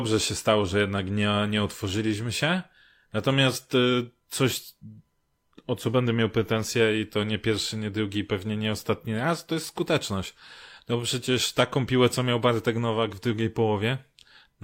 dobrze się stało, że jednak nie, nie otworzyliśmy się. Natomiast y, coś, o co będę miał pretensje i to nie pierwszy, nie drugi, pewnie nie ostatni raz, to jest skuteczność. No bo przecież taką piłę, co miał Bartek Nowak w drugiej połowie